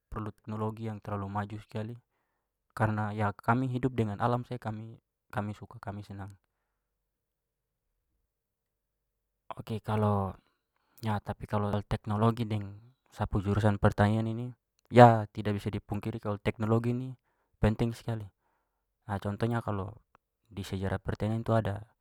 perlu teknologi yang terlalu maju sekali karena ya kami hidup dengan alam saja kami- kami suka kami senang. Ok, kalau tapi kalau soal teknologi deng sa pu jurusan pertanian ini tidak bisa dipungkiri kalau teknologi ini penting sekali. Contohnya kalau di sejarah pertanian itu ada